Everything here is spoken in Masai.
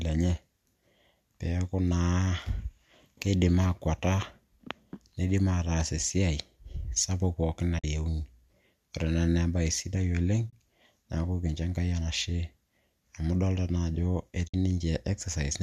lenye peeku naa kidim akwata nidim ataas esiai sapuk pookin nayieuni ore ena naa embaye sidai oleng neeku kincho Enkai enashe amu idolta naa ajo etii ninche exercise